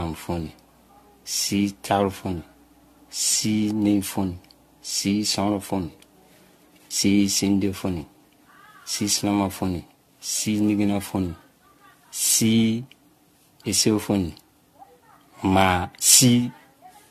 maamo-feni, maa sii-taaru-feni, maa sii-nein-feni, maa sii-sonron-feni, maa sii-sindiye-feni, maa sii-sonoma-feni, maa sii-nigina-feni, maa sii-ise-feni, maa sii mo